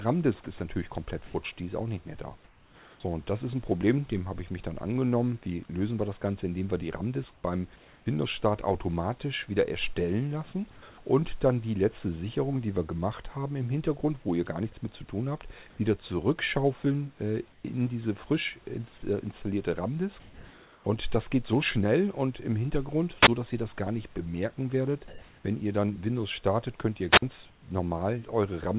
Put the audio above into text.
RAM-Disk ist natürlich komplett futsch. Die ist auch nicht mehr da. So, und das ist ein Problem, dem habe ich mich dann angenommen. Wie lösen wir das Ganze? Indem wir die RAM-Disk beim Windows-Start automatisch wieder erstellen lassen und dann die letzte Sicherung, die wir gemacht haben im Hintergrund, wo ihr gar nichts mit zu tun habt, wieder zurückschaufeln äh, in diese frisch ins, äh, installierte RAM-Disk und das geht so schnell und im Hintergrund, so dass ihr das gar nicht bemerken werdet. Wenn ihr dann Windows startet, könnt ihr ganz normal eure